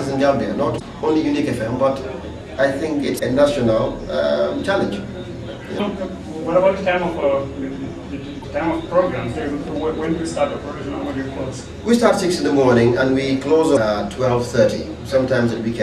in Gambia, not only Unique FM, but I think it's a national um, challenge. Yes. what about the time of uh, of programs, when do you start operation? and when do you close? We start 6 in the morning and we close uh, 12.30. Sometimes at weekends